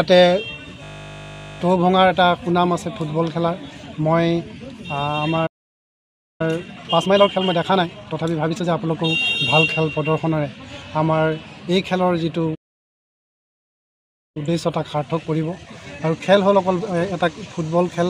ইয়াতে টৌ ভঙাৰ এটা সুনাম আছে ফুটবল খেলাৰ মই আমাৰ পাঁচ মাইলৰ খেল মই দেখা নাই তথাপি ভাবিছোঁ যে আপোনালোকেও ভাল খেল প্ৰদৰ্শনেৰে আমাৰ এই খেলৰ যিটো উদ্দেশ্য তাক সাৰ্থক কৰিব আৰু খেল হ'ল অকল এটা ফুটবল খেল